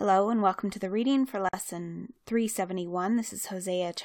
Hello and welcome to the reading for lesson 371. This is Hosea